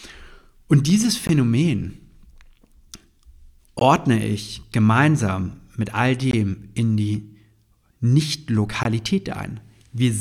Und dieses Phänomen ordne ich gemeinsam mit all dem in die Nicht-Lokalität ein. Wir